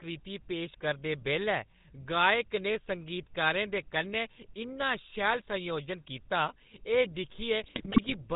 कृति पेश करदे बेल्लै गायक ने संगीतकारें दे कन्नै इन्ना शैल संयोजन कीता, एह् दिक्खियै मिगी